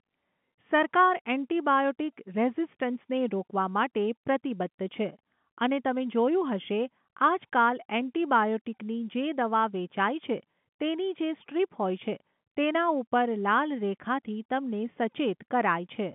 સરકાર એન્ટિબાયોટિક રેઝિસ્ટન્સને રોકવા માટે પ્રતિબદ્ધ છે અને તમે જોયું હશે, આજકાલ એન્ટિબાયોટિકની જે દવા વેચાઈ છે તેની જે સ્ટ્રીપ હોય છે તેના ઉપર લાલ રેખાથી તમને સચેત કરાય છે.